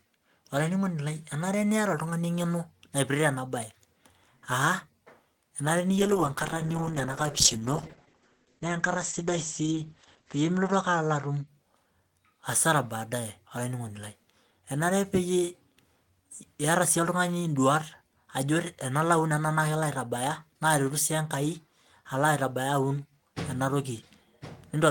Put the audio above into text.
enare peeta Oltunganiengeno naipirta enabae aa enare niyolou enkara niun ena kapishi inobpimilotubake atum asara naretu si enkai laitabaya aun